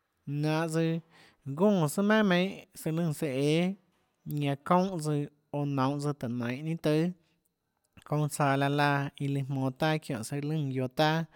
nanhå tsøã gónã sùà maønà meinhâ søã lùnã søã õâ ñanã çoúnhã tsøã oå nounhå tsøã tùhå nainhå ninâ tùâ çounã tsaå laã laã iã lùã jmonã taâ çiónhå søã lùnã guioå taâ